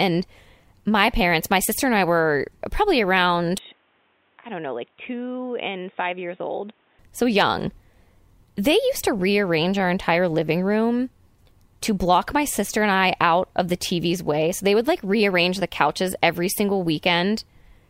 And my parents, my sister and I were probably around I don't know, like 2 and 5 years old so young, they used to rearrange our entire living room to block my sister and I out of the TV's way. So they would like rearrange the couches every single weekend